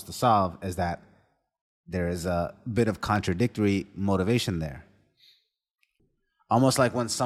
to solve is that there is a bit of contradictory motivation there. Almost like when